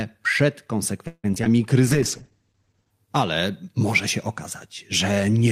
przed konsekwencjami kryzysu. Ale może się okazać, że nie